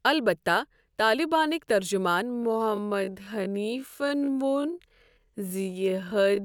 البتہ، طالِبانٕکۍ ترجمان "محمد حٔنیٖفن "ووٚن زِ یہِ